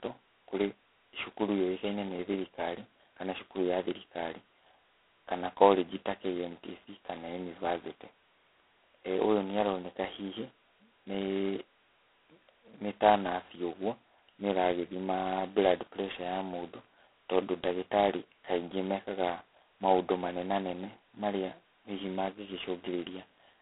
kũrĩ cukuru yũĩkaine nĩ thirikari kana cukuru ya thirikari, kana korĩnji ta KMTC kana yunibacĩtĩ, ũyũ nĩ aroneka hihi nĩ ta nurse ũguo nĩ aragĩthima blood pressure ya mũndũ , tondũ ndagĩtarĩ aingĩ mekaga maũndũ manenanene marĩa hihi mangĩgĩcũngĩrĩria,